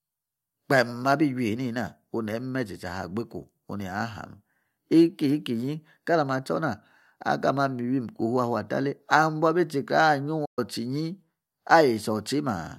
kpem abi huei nena onu neyi imeme tsi ysi agbi kun neyi aaha me. Akinyi kinyi kali ami achor na, akama mi win kofu ke afuatalei ahim ba bi tsicre anyung otsi inyi ayi se otcheim a?